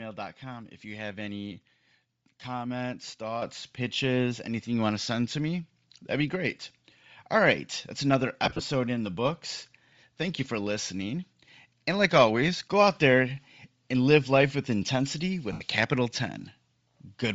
gmail.com if you have any comments, thoughts, pitches, anything you want to send to me. That'd be great. All right, that's another episode in the books. Thank you for listening. And like always, go out there and live life with intensity with a capital 10